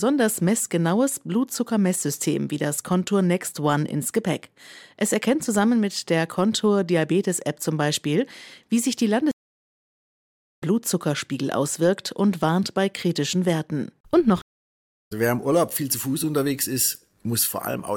besonders messgenaues Blutzuckermesssystem wie das Contour Next One ins Gepäck. Es erkennt zusammen mit der Contour Diabetes App zum Beispiel, wie sich die landestypische Blutzuckerspiegel auswirkt und warnt bei kritischen Werten. Und noch wer im Urlaub viel zu Fuß unterwegs ist, muss vor allem